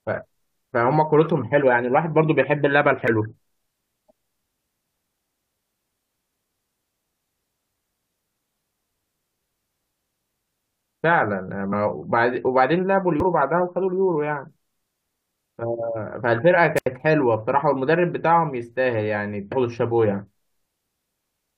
ف- فهم كورتهم حلوه يعني الواحد برضو بيحب اللعبه الحلوه فعلا آه، ما- وبعد- وبعدين لعبوا اليورو بعدها وخدوا اليورو يعني ف- فالفرقه كانت حلوه بصراحه والمدرب بتاعهم يستاهل يعني ياخد الشابو يعني